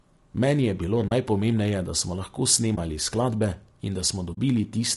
Meni je bilo najpomembneje, da smo lahko snemali skladbe in da smo dobili tiste